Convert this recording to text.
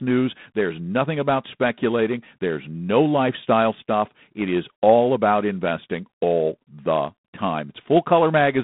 news, there's nothing about speculating, there's no lifestyle stuff. It is all about investing all all the time. It's full color magazine.